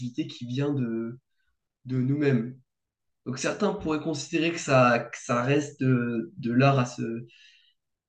qui vient de, de nous-mêmes. Donc certains pourraient considérer que ça, que ça reste de, de l'art à ce,